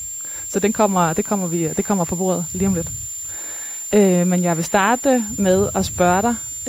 Så den kommer, det, kommer vi, det kommer på bordet lige om lidt. Øh, men jeg vil starte med at spørge dig,